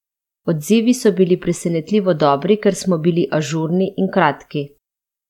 Odzivi so bili presenetljivo dobri, ker smo bili ažurni in kratki.